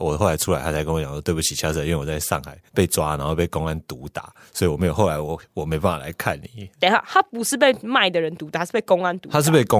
我后来出来，他才跟我讲说对不起，确实因为我在上海被抓，然后被公安毒打，所以我没有后来我我没办法来看你。等一下，他不是被卖的人毒打，是被公安毒打。他是被公